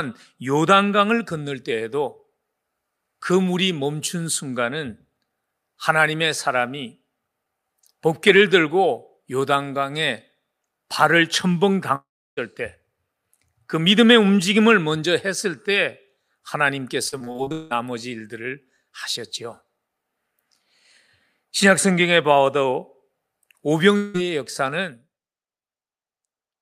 요단강을 건널 때에도 그 물이 멈춘 순간은 하나님의 사람이 법계를 들고 요단강에 발을 첨벙 담구었을 때, 그 믿음의 움직임을 먼저 했을 때 하나님께서 모든 나머지 일들을 하셨지요. 신약 성경에 봐도 오병이의 역사는